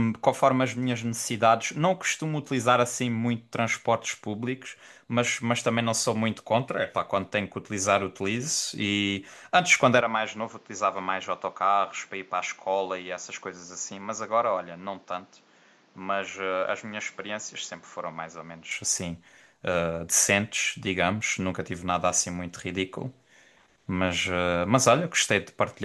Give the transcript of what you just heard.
conforme as minhas necessidades, não costumo utilizar assim muito transportes públicos, mas, mas também não sou muito contra. Epá, quando tenho que utilizar, utilizo. E antes, quando era mais novo, utilizava mais autocarros para ir para a escola e essas coisas assim, mas agora, olha, não tanto. Mas eh, as minhas experiências sempre foram mais ou menos assim, eh, decentes, digamos. Nunca tive nada assim muito ridículo. Mas, eh, mas olha, gostei de partilhar